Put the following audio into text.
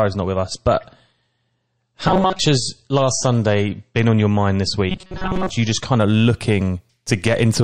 Tyra's not with us. But how much has last Sunday been on your mind this week, and how much you just kind of looking to get into